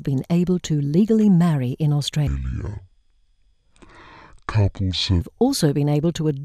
been able to legally marry in Australia. Couples have also been able to